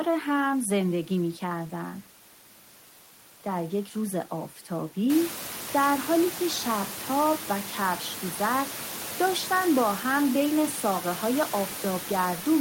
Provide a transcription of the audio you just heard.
هم زندگی می کردن. در یک روز آفتابی در حالی که شبتاب و کفش دوزک داشتن با هم بین ساقه های آفتابگردون